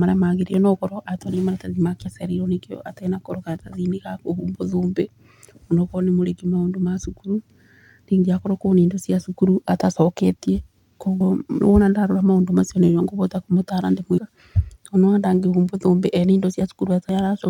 marĩa magĩrĩire, no korwo atwarire maratathi make acereirwi nĩkĩo atanakorwo karatathi-ini ga kũhumbwo thũmbĩ ona akorwo nĩmũrĩkiu maũndũ mothe ma cukuru. Ningĩ akorwo kwĩna indo cia cukuru atacokete , koguo wona ndarora maũndũ macio nĩguo ngũbota kumũtara ndĩmwire Tondũ nĩ wona ndangĩhumbwo thũmbĩ ena indo cia cukuru atarĩ aracokia